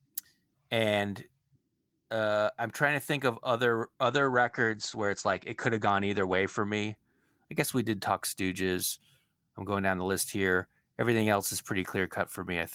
and uh, I'm trying to think of other other records where it's like it could have gone either way for me. I guess we did talk Stooges. I'm going down the list here. Everything else is pretty clear cut for me. I